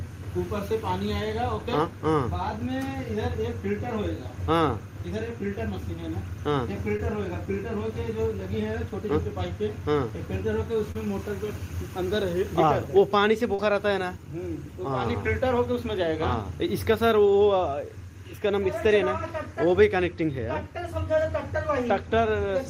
ऊपर से पानी आएगा ओके आ, आ, बाद में इधर एक फिल्टर होएगा हाँ। इधर एक फिल्टर मशीन है ना ये हाँ। फिल्टर होएगा फिल्टर हो के जो लगी है छोटे छोटे पाइप हाँ। पे ये फिल्टर होके उसमें मोटर के अंदर आ, वो पानी से बुखार आता है ना हम्म, तो पानी फिल्टर होके उसमें जाएगा तो इसका सर वो इसका नाम इस तरह ना वो भी कनेक्टिंग है ट्रैक्टर